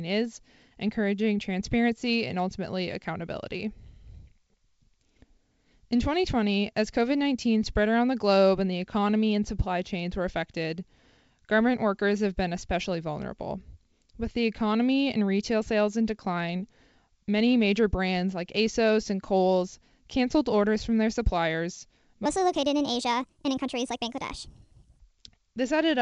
is, encouraging transparency and ultimately accountability. In 2020, as COVID 19 spread around the globe and the economy and supply chains were affected, garment workers have been especially vulnerable. With the economy and retail sales in decline, Many major brands like ASOS and Kohl's canceled orders from their suppliers, mostly located in Asia and in countries like Bangladesh. This added